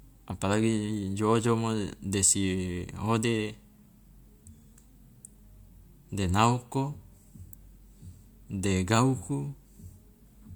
apalagi jo ojomo de si hode de naoko, de gauku,